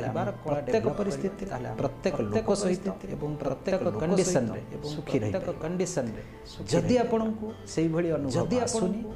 ରହିବାର କଳା ଡେଭଲପ୍ କରିବା ତାହେଲେ ଆମେ ପ୍ରତ୍ୟେକ ପରିସ୍ଥିତିରେ ପ୍ରତ୍ୟେକ ଲୋକ ସହିତ ଏବଂ ପ୍ରତ୍ୟେକ କଣ୍ଡିସନରେ ସୁଖୀ ରହିପାରିବା ଯଦି ଆପଣଙ୍କୁ